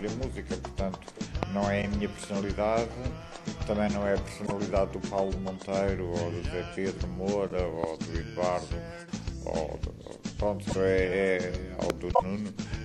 música. Portanto, não é a minha personalidade, também não é a personalidade do Paulo Monteiro ou do Zé Pedro Moura ou do Eduardo ou do, pronto, é, é, ou do Nuno,